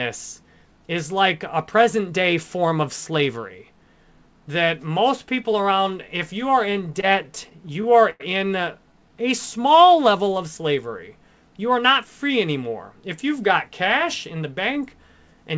is like a present day form of slavery. That most people around, if you are in debt, you are in a small level of slavery you are not free anymore. If you've got cash in the bank and